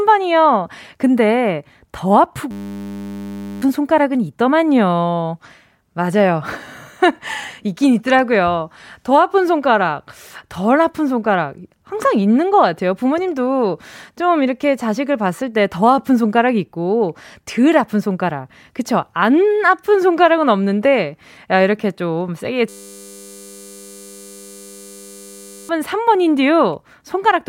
3번이요. 근데 더 아프고 아픈 손가락은 있더만요. 맞아요. 있긴 있더라고요. 더 아픈 손가락, 덜 아픈 손가락. 항상 있는 것 같아요. 부모님도 좀 이렇게 자식을 봤을 때 더 아픈 손가락이 있고 덜 아픈 손가락. 그쵸? 안 아픈 손가락은 없는데 야, 아, 이렇게 좀 세게 3번인데요. 손가락도